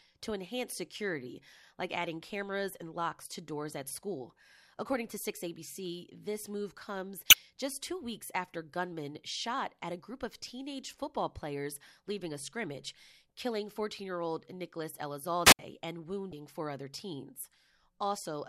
to enhance security, like adding cameras and locks to doors at school. According to 6ABC, this move comes just two weeks after gunmen shot at a group of teenage football players leaving a scrimmage, killing 14 year old Nicholas Elizalde and wounding four other teens. Also,